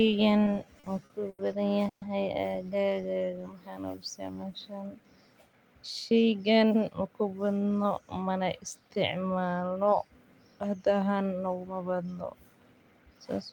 Sheygan mu kubadan yahay agaga sheygan makubadno mana isticmalno wax isticmalo malaha sas